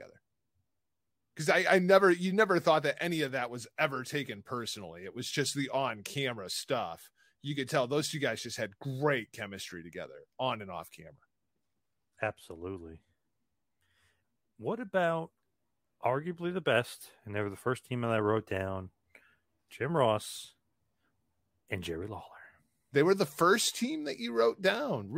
together. Because I, I never, you never thought that any of that was ever taken personally. It was just the on camera stuff. You could tell those two guys just had great chemistry together on and off camera. Absolutely what about arguably the best, and they were the first team that I wrote down, Jim Ross and Jerry Lawler. They were the first team that you wrote down.